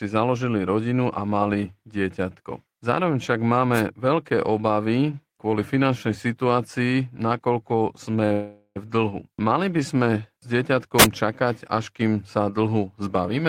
založili rodinu a mali dieťatko. Zároveň však máme veľké obavy kvôli finančnej situácii, nakoľko sme v dlhu. Mali by sme s dieťatkom čakať, až kým sa dlhu zbavíme?